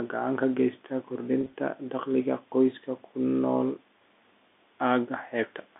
gacan ka geysataa kordhinta dakhliga qoysaska ku nool aagga xeebta.